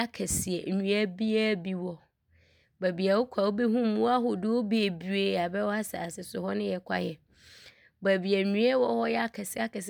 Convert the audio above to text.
akjsej, nnua biaa bi wom, baabi a wokc a wobjhu mmoa bebree a bjwc asase so, hc ne yj kwaej. Baabi a nnua wc hc yj